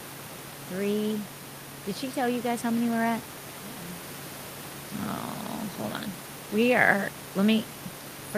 3 Did she tell you guys how many we're at? Mm-mm. Oh, hold on. We are, let me,